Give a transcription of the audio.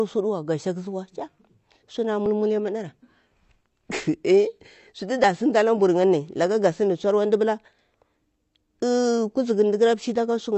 suɗuwa ga shaksuwa ya sunata mul mul diya maɗara sutu da sinta lamburu ga sin sawva eeh kuzuku mda ƙara shita ala